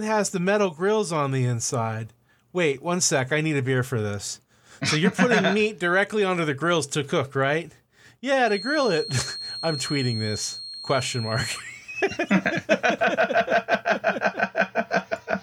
has the metal grills on the inside. Wait, one sec. I need a beer for this. So you're putting meat directly onto the grills to cook, right? Yeah, to grill it. I'm tweeting this question mark. that